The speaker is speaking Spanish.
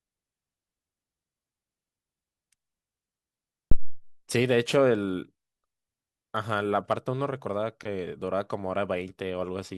Sí, de hecho, el, ajá, la parte uno recordaba que duraba como hora veinte o algo así.